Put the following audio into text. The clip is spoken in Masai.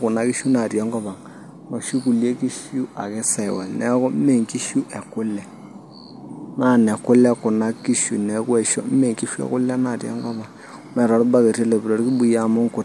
Kuna kishuu naatii enkop ang noshi kulie kishu ake saiwal neeku mee inkishu e kule naa nekule Kuna kishuu neeku aishoo mee inkishu ekule naatii enkop ang' neme tolbaketi elepi toolkibuyu amu inkuti